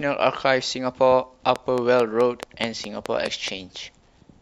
Archives Singapore Upper Weld Road and Singapore Exchange